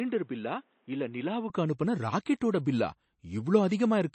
cylinder பில்லா இல்ல நிலாவுக்கு அனுப்புன ராக்கெடோட பில்லா, இவ்ளோ அதிகமா இருக்கு